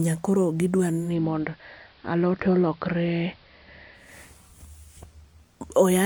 koro gidwaroga ni alot olokre. Oa